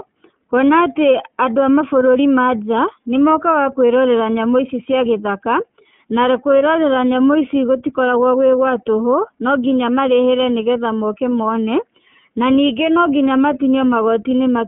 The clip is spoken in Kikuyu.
kuona atĩ andũ a mabũrũri ma nja, nĩ mokaga kũĩrorera nyamũ ici cia gĩthaka, na kũĩrorera nyamũ ici gũtikoragwo gwĩ gwa tũhũ no nginya marĩhĩre, nĩgetha moke mone na ningĩ no nginya matinio magoti-inĩ